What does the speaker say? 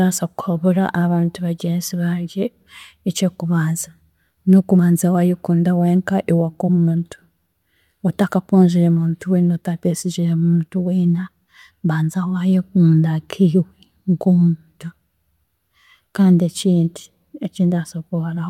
kuhabura abantu bagyenzi bangye, eky'okubanza; n'okubanza waayekunda wenka iwe nk'omuntu otakakunzire muntu weena otakeesigire muntu weena, banza waayekunda nka iwe nk'omuntu. Kandi ekindi, ekindaasa kubara